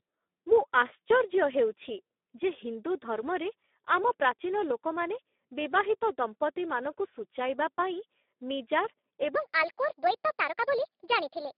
ମୁଁ ଆଶ୍ଚର୍ଯ୍ୟ ହେଉଛି ଯେ ହିନ୍ଦୁ ଧର୍ମରେ ଆମ ପ୍ରାଚୀନ ଲୋକମାନେ ବିବାହିତ ଦମ୍ପତିମାନଙ୍କୁ ସୂଚାଇବା ପାଇଁ ମିଜାର୍ ଏବଂ ଆଲ୍କୋର୍ ଦ୍ୱୈତ ତାରକା ବୋଲି ଜାଣିଥିଲେ।